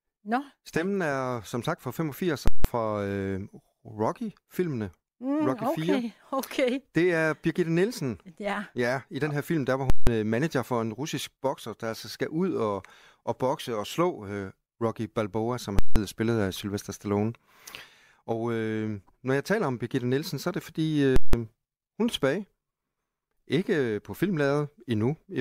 nå. No. Stemmen er som sagt fra 85 fra øh, Rocky-filmene. Mm, Rocky okay, 4. Okay. Det er Birgitte Nielsen. Ja. Ja, i den her film, der var øh, manager for en russisk bokser, der altså skal ud og, og bokse og slå øh, Rocky Balboa, som hed, spillet af Sylvester Stallone. Og øh, når jeg taler om Birgitte Nielsen, så er det fordi, øh, hun er tilbage. Ikke øh, på filmlaget endnu i